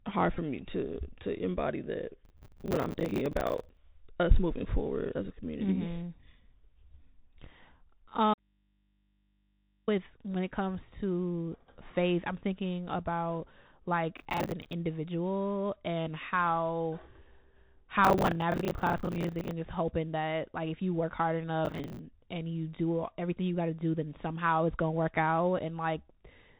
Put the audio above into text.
hard for me to to embody that when I'm thinking about us moving forward as a community. Mm-hmm. with when it comes to faith, I'm thinking about like as an individual and how how one navigates classical music and just hoping that like if you work hard enough and and you do everything you got to do then somehow it's gonna work out and like